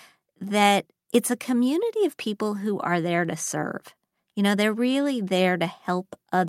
that it's a community of people who are there to serve. You know, they're really there to help other